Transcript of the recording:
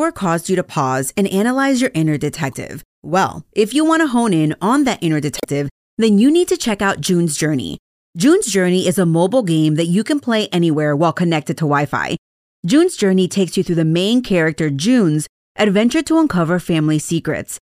caused you to pause and analyze your inner detective. Well, if you want to hone in on that inner detective, then you need to check out June's Journey. June's Journey is a mobile game that you can play anywhere while connected to Wi Fi. June's Journey takes you through the main character, June's, adventure to uncover family secrets.